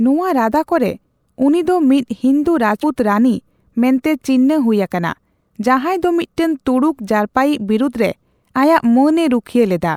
ᱱᱚᱣᱟ ᱨᱟᱫᱟ ᱠᱚᱨᱮ, ᱩᱱᱤ ᱫᱚ ᱢᱤᱫ ᱦᱤᱱᱫᱩ ᱨᱟᱡᱽᱯᱩᱛ ᱨᱟᱹᱱᱤ ᱢᱮᱱᱛᱮ ᱪᱤᱱᱦᱟᱹ ᱦᱩᱭ ᱟᱠᱟᱱᱟ, ᱡᱟᱸᱦᱟᱭ ᱫᱚ ᱢᱤᱫᱴᱟᱝ ᱛᱩᱲᱩᱠ ᱡᱟᱨᱯᱟᱭᱤᱡ ᱵᱤᱨᱩᱫᱷ ᱨᱮ ᱟᱭᱟᱜ ᱢᱟᱹᱱᱮ ᱨᱩᱠᱷᱤᱭᱟᱹ ᱞᱮᱫᱟ